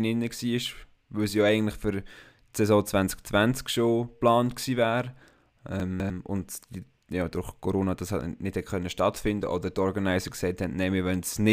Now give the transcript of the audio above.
war, weil sie ja eigentlich für die Saison 2020 schon geplant war Ähm, und die, ja, durch Corona das nicht können stattfinden oder die Organizer gesagt haben, nein, wir wollen es